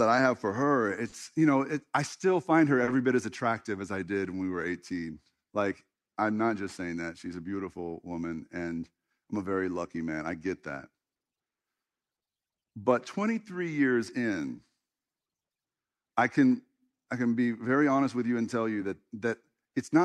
that I have for her. It's, you know, it, I still find her every bit as attractive as I did when we were 18. Like, I'm not just saying that. She's a beautiful woman and I'm a very lucky man. I get that. But 23 years in, I can, I can be very honest with you and tell you that, that it's not